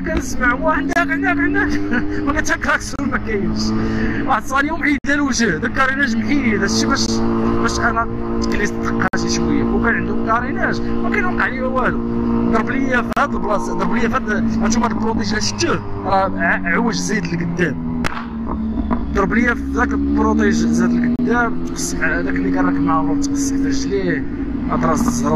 كنسمع واحد عندك عندك عندك ما كتهكاكش ما كاينش واحد صار يوم عيد الوجه داك الكاريناج محيد هادشي باش باش انا تكليت دقه شي شويه وكان عندهم كاريناج ما كان وقع لي والو ضرب ليا في هاد البلاصه ضرب ليا في هاد هانتوما هاد شفتوه شتوه راه عوج زيد لقدام ضرب ليا في ذاك البروديج زاد لقدام تقصع هذاك اللي كان راك مع الروب تقصع في رجليه اطراس